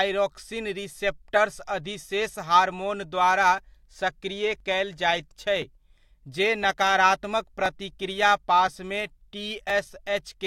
thyroxine receptors अधिशेष hormone द्वारा सक्रिय कयल जाइत छै, जे नकारात्मक प्रतिक्रिया पाशमे टीएसएचके